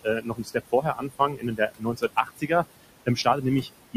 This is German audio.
äh, noch einen Step vorher anfangen. In der 1980er ähm, startet nämlich die